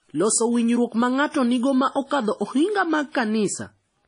Loso winjruok ma ng’ato nigo ma okadho ohinga mag kanisa.